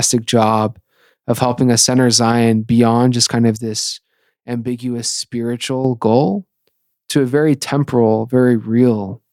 job of helping us center Zion beyond just kind of this ambiguous spiritual goal to a very temporal, very real